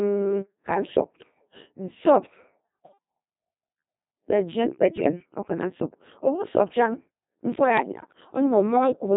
ka nsop. Nsop, kpe jen kpe jen, okhina nsop. Obhu nsop chang, onyim omonghe ekub